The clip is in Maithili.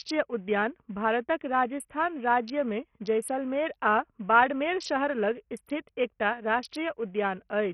उद्यान भारतक राजस्थान राज्यमे जैसलमेर आ बाड़मेर शहर लग स्थित एकटा राष्ट्रीय उद्यान